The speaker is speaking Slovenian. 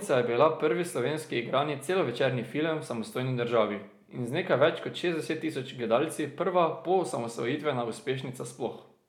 je bila prvi slovenski igrani celovečerni film v samostojni državi in z nekaj več kot šestdeset tisoč gledalci prva poosamosvojitvena uspešnica sploh.